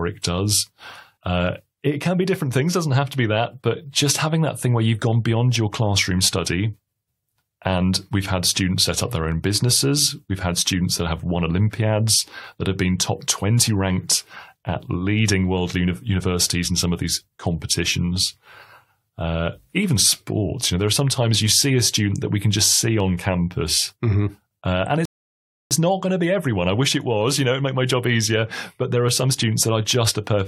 Warwick does. Uh, it can be different things, doesn't have to be that, but just having that thing where you've gone beyond your classroom study and we've had students set up their own businesses. We've had students that have won Olympiads, that have been top 20 ranked at leading world uni- universities in some of these competitions. Uh, even sports, you know, there are sometimes you see a student that we can just see on campus. Mm-hmm. Uh, and it's not going to be everyone. I wish it was, you know, it'd make my job easier. But there are some students that are just a perfect